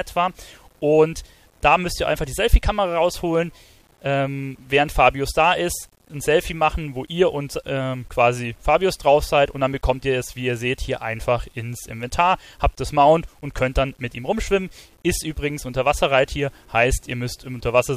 etwa und da müsst ihr einfach die Selfie-Kamera rausholen, ähm, während Fabius da ist, ein Selfie machen, wo ihr und ähm, quasi Fabius drauf seid und dann bekommt ihr es, wie ihr seht, hier einfach ins Inventar, habt das Mount und könnt dann mit ihm rumschwimmen. Ist übrigens Unterwasserreit hier, heißt ihr müsst unter Wasser